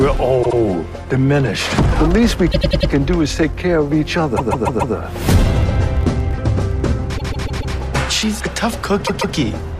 We're old, diminished. The least we can do is take care of each other. She's a tough cookie.